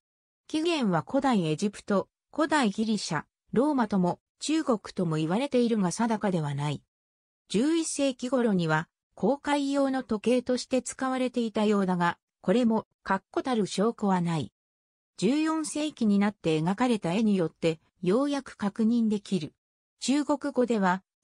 起源は古代エジプト、古代ギリシャ、ローマとも中国とも言われているが定かではない。11世紀頃には公開用の時計として使われていたようだが、これも確固たる証拠はない。14世紀になって描かれた絵によってようやく確認できる。中国語では